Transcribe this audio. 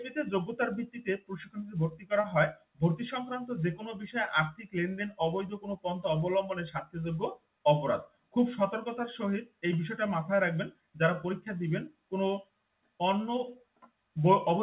যোগ্যতার ভিত্তিতে প্রশিক্ষণীদের ভর্তি করা হয় ভর্তি সংক্রান্ত যে কোনো বিষয়ে আর্থিক লেনদেন অবৈধ কোনো পন্থা অবলম্বনে শাস্তিযোগ্য অপরাধ খুব সতর্কতার সহিত এই বিষয়টা মাথায় রাখবেন যারা পরীক্ষা দিবেন কোনো অন্য অবৈধ